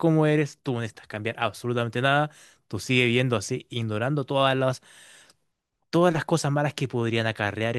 como eres, tú no necesitas cambiar absolutamente nada, tú sigues viendo así, ignorando todas las, todas las cosas malas que podrían acarrear